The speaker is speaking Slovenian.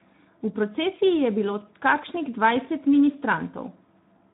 V procesiji je Bilo kakšnih dvajset ministrantov.